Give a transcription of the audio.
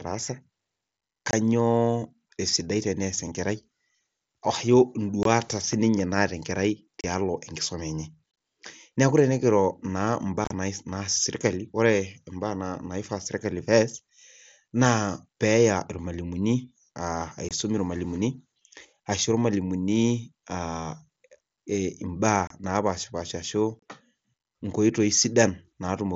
ataasa kainyioo, esidai tenees enkerai ashu iduat, sii ninye naata enkerai tialo enkisuma enye. neeku tenikiro naa mbaa naas sirkali ore mbaa, naifaa sirkali pees. naa, peeta ilmalimuni aisum ilmalimuni .ashu ilmalimuni aa imbaa naapashipaasha ashu, inkoitoi sidan